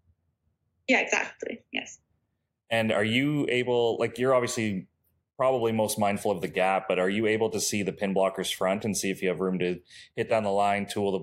Yeah. Exactly. Yes. And are you able, like, you're obviously probably most mindful of the gap, but are you able to see the pin blocker's front and see if you have room to hit down the line, tool the